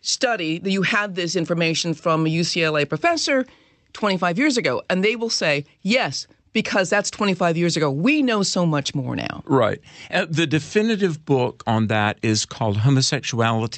study, that you had this information from a UCLA professor 25 years ago. And they will say, yes, because that's 25 years ago. We know so much more now. Right. Uh, the definitive book on that is called Homosexuality